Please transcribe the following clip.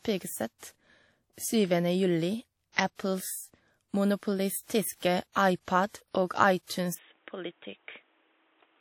Spigseth 7. juli Apples monopolistiske iPod- og iTunes-politikk.